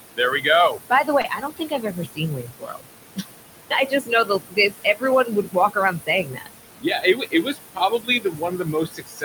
There we go. By the way, I don't think I've ever seen Wayne's World. I just know the this everyone would walk around saying that. Yeah, it it was probably the one of the most successful